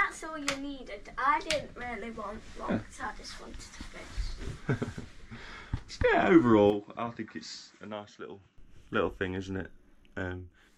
that's all you needed. I didn't really want one yeah. I just wanted to finish. so yeah, overall, I think it's a nice little little thing, isn't it? Um,